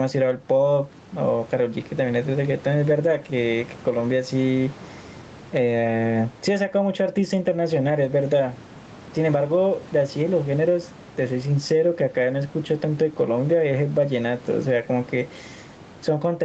más tirado al pop, o Karol G, que también es de reggaetón, es verdad que, que Colombia sí, eh, sí ha sacado mucho artista internacional, es verdad. Sin embargo, de así de los géneros, te soy sincero que acá no escucho tanto de Colombia, es el vallenato, o sea, como que son contentas